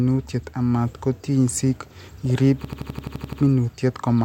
minutiet amat kotiny si irib minituet